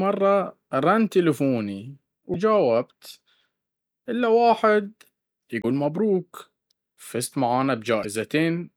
مرة رن تلفوني وجاوبت الا واحد يقولي مبروك فزت معانا بجائزتين